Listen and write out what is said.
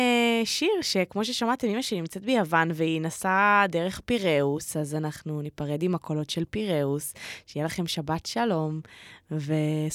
אה, שיר שכמו ששמעתם, אמא שלי נמצאת ביוון והיא נסעה דרך פיראוס, אז אנחנו ניפרד עם הקולות של פיראוס. שיהיה לכם שבת שלום וסוף